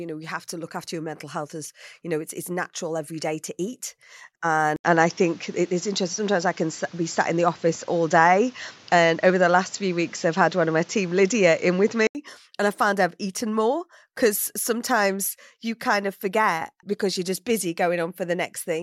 you know, you have to look after your mental health as you know. It's it's natural every day to eat, and and I think it's interesting. Sometimes I can be sat in the office all day, and over the last few weeks, I've had one of my team, Lydia, in with me, and I found I've eaten more because sometimes you kind of forget because you're just busy going on for the next thing,